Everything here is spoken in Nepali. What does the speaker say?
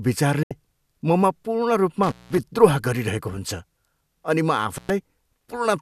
विचारले ममा पूर्ण रूपमा विद्रोह गरिरहेको हुन्छ अनि म आफैलाई पूर्णतया